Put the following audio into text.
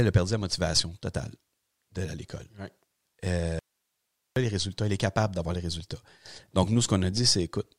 a perdu la motivation totale de à l'école. Mais les résultats, elle est capable d'avoir les résultats. Donc, nous, ce qu'on a dit, c'est, écoute,